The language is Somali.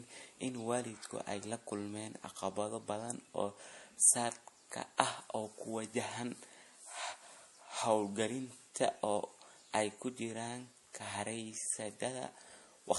in waalidku ay la kulmaan caqabado badan oo saadka ah oo ku wajahan hawlgelinta oo ay ku jiraan kharashyada,